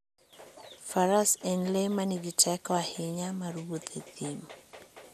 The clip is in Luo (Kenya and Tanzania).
Faras en le ma nigi teko ahinya mar wuotho e thim.